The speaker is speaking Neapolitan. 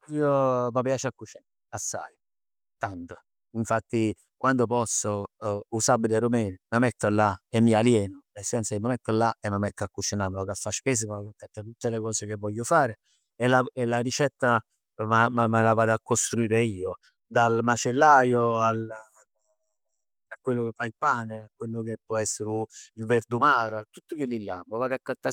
ij m' piac 'a cucinà assaje, tanto, infatti quando posso 'o sabato e 'a dummeneca m' mett là e mi alieno, nel senso che m' metto là e m' metto 'a cucinà e m' vag 'a fa 'a spesa, m' vag accattà tutte le cose che voglio fare e la ricetta m- m- me la vado a costruire io. Dal macellaio, al a quello che fa il pane, a quello che può essere 'o il verdumaro, tutt chell'là. M' vag accattà